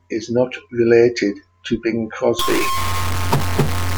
is not related to Bing Crosby.